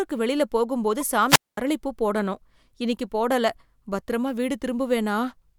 ஊருக்கு வெளில போகும் போது சாமிக்குப் அரளிப்பூ போடணும் இன்னைக்கு போடல பத்திரமா வீடு திரும்புவேனா?